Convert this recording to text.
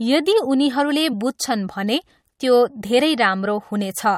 यदि उनीहरूले बुझछन् भने त्यो धेरै राम्रो हुनेछ।